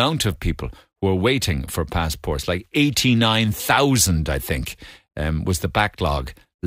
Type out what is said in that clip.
amount of people who are waiting for passports, like 89,000, I think, um, was the backlog